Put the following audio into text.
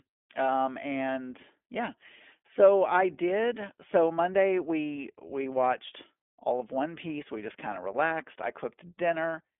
Um, and yeah, so I did. So Monday we we watched all of One Piece. We just kind of relaxed. I cooked dinner.